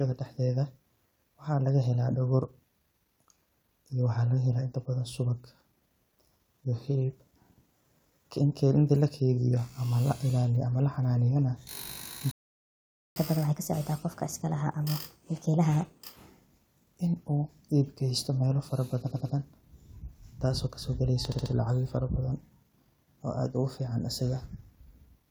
dhexdeda waxa lagahela dhogor iyo waxa lagahela inta badan subag iyo hilib, inta lakeydiyo ama laxananeyana inta badan wexey kasacida qofka iskalaha ama mulkilaha in uu iib gesto melo fara badan taso kasogaleyso lacaga fara badan oo aad ogufican asaga.